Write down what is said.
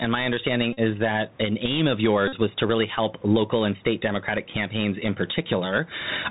my understanding is that an aim of yours was to really help local and state Democratic campaigns in particular.